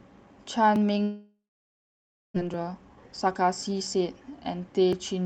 Chan Meng Alexander Sarkasi Said and Tay Chin